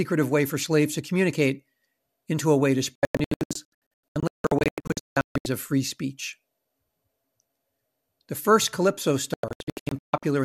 secretive way for slaves to communicate into a way to spread news and later a way to push the boundaries of free speech. The first Calypso stars became popular